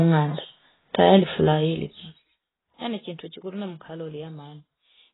mung'amba tayali fula ili ku. yan chintu nkuru na mkalolie mani